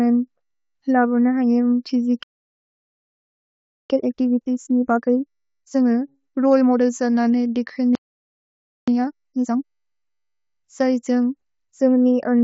Encouragement लबो न हैएम् फ्य्सिचल् अच्तिवितिएस् नि बगय्। जेमे रोले मोदेल् जनने दिखेनिअ इसन्ग्। सैजन्ग् जेमे नि